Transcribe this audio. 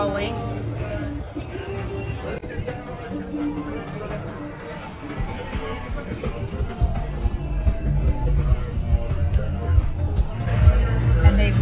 length, and they've